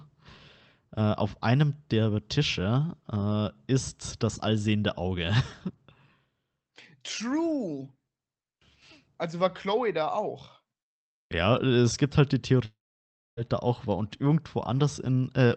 äh, auf einem der Tische äh, ist das allsehende Auge. True. Also war Chloe da auch. Ja, es gibt halt die Theorie, halt da auch war und irgendwo anders in, äh,